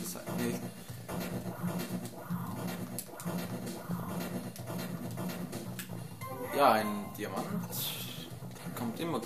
gesagt nicht. Ja, ein Diamant kommt immer